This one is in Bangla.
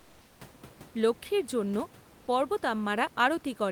লক্ষ্মীর জন্য পর্বতাম্মারা আরতি করে।